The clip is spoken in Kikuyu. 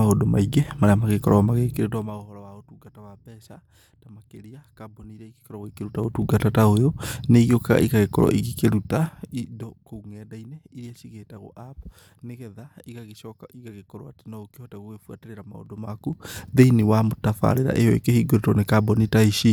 maũndũ maingĩ marĩa magĩkoragwo magĩkĩrĩtwo ma ũhoro wa ũtungata wa mbeca, ta makĩria kambuni irĩa ikoragwo ikĩruta ũtungata ta ũyũ, nĩigĩũkaga igagĩkorwo cikĩruta indo kũu ng'enda-inĩ irĩa cigĩtagwo app, nĩgetha igagĩcoka ĩgagĩkorwo atĩ no ũkĩhote gũkĩbuatĩrĩra maũndũ maku thĩiniĩ wa tabarĩra ta ĩyo ĩhingũrĩtwo nĩ kambuni ta ici.